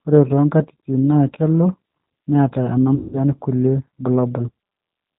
ore too nkatitin naa kelo neeta ena moyian kulie bulabol